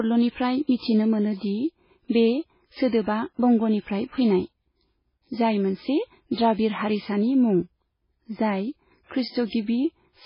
बुंफुरलुनिफ्राय मिथिनो मोनो दि बे सोदोबा बंगनिफ्राय फैनाय, जाय मोनसे द्राबिड़ हारिसानि मुं, जाय खृस्ट'गिबि